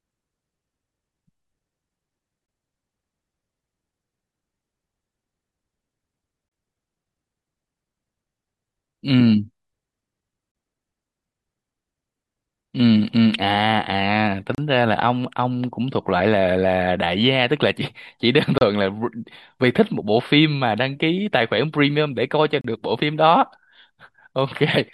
ừ ừ ừ. à à tính ra là ông ông cũng thuộc loại là là đại gia tức là chỉ chỉ đơn thuần là vì thích một bộ phim mà đăng ký tài khoản premium để coi cho được bộ phim đó ok